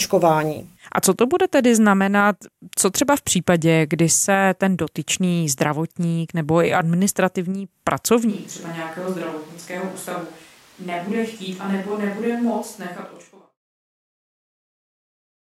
očkování. A co to bude tedy znamenat, co třeba v případě, kdy se ten dotyčný zdravotník nebo i administrativní pracovník třeba nějakého zdravotnického ústavu nebude chtít a nebo nebude moc nechat očkovat třeba ze zdravotního důvodu, tak co